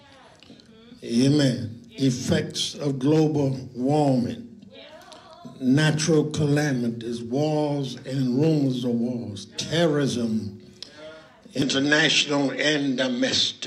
Amen. Effects of global warming, natural calamities, wars and rumors of wars, terrorism, international and domestic